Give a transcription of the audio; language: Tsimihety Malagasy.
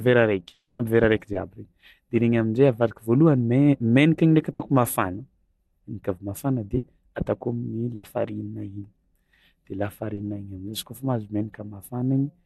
vera araiky samby vera araiky jiaby regny de regny amin-jay avariky voalohany me- menaka igny ndraiky ataoko mafana menaka avy mafana de ataoko amin'ny lafarinina igny de lafarini a igny am'zay izy kaofa mahazo menaka mafana igny